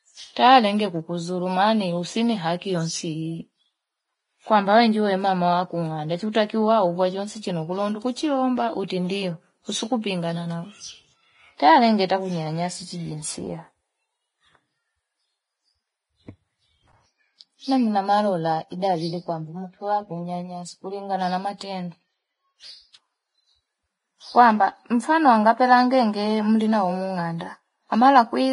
Tayari ngekuzulumu mani usini haki yonsi, kwamba we njio yule mama che takiwe wau uwanyonsi chinokulondi kuchiomba utindio usukupingana nao talenge te kunyanyasa chi jinsia, namna alola idai kwamba mtu nekunyanyasa kulingana na matendo kwamba mfano anagpela ngenge mlinaumung'anda amalakwiza